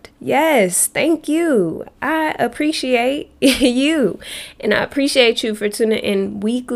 yes, thank you. I appreciate you. And I appreciate you for tuning in weekly.